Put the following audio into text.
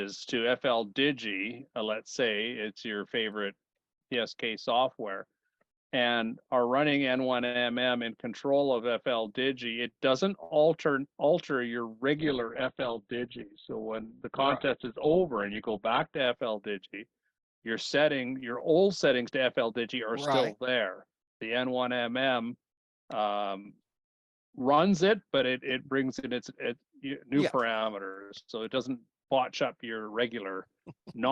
to FL Digi, uh, let's say it's your favorite PSK software, and are running N1MM in control of FL Digi, it doesn't alter alter your regular FL Digi. So when the contest right. is over and you go back to FL Digi, your setting, your old settings to FL Digi are right. still there. The N1MM um, runs it, but it it brings in its, its new yeah. parameters, so it doesn't botch up your regular